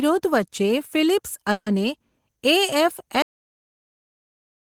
વિરોધ વચ્ચે, ફિલીપ્સ અને, એએફએસએમની